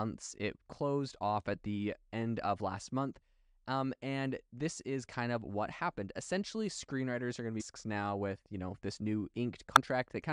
months. It closed off at the end of last month. Um, and this is kind of what happened. Essentially, screenwriters are going to desks now with, you know, this new inked contract that kind